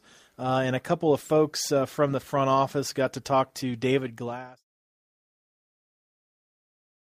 uh, and a couple of folks uh, from the front office. Got to talk to David Glass for about 14 seconds.